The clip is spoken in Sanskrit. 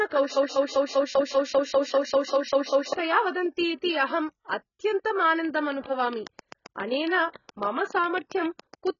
चालनकौशलस्य विस्तृततया वदन्ति इति अहम् अत्यन्तं आनन्दम् अनुभवामि। अनेन मम सामर्थ्यं,